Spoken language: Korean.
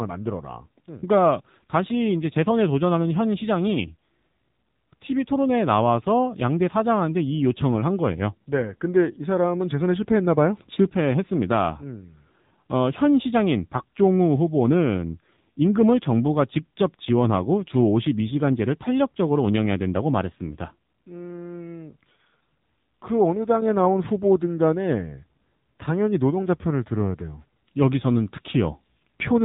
만들어라. 음. 그러니까 다시 이제 재선에 도전하는 현 시장이 TV 토론회에 나와서 양대 사장한테 이 요청을 한 거예요. 네. 근데 이 사람은 재선에 실패했나 봐요? 실패했습니다. 음. 어, 현 시장인 박종우 후보는 임금을 정부가 직접 지원하고 주 52시간제를 탄력적으로 운영해야 된다고 말했습니다. 음, 그 어느 당에 나온 후보든 간에 당연히 노동자 편을 들어야 돼요. 여기서는 특히요. 표는